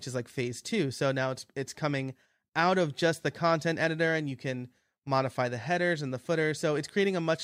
is like phase two. So now it's it's coming out of just the content editor, and you can modify the headers and the footers. So it's creating a much